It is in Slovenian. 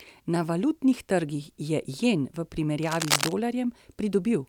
Na valutnih trgih je jen v primerjavi z dolarjem pridobil.